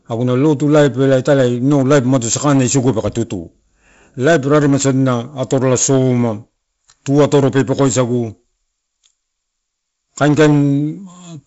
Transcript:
Aguna lotu laif elai italia inau laif sakanina isogu paekatutu. Laif raremai sodiua atorola soma tuotoro pepeko isagu, kainkain